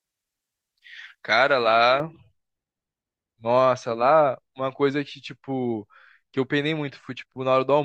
cara, lá. Nossa, lá uma coisa que, tipo, que eu penei muito foi, tipo, na hora do